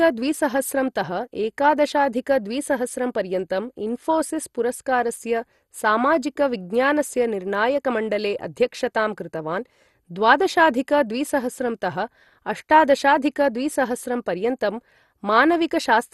द्विसहस्रं तः एकादशाधिक द्विसहस्रं पर्यन्तं इन्फोसिस् पुरस्कारस्य सामाजिकविज्ञानस्य निर्णायकमण्डलेः अध्यक्षतां कृतवान्, द्वादशाधिक द्विसहस्रं तः अष्टादशाधिक द्विसहस्रं पर्यन्तं मानविकशास्त्रस्य